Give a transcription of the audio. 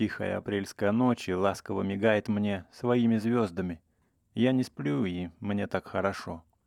тихая апрельская ночь и ласково мигает мне своими звездами. Я не сплю, и мне так хорошо.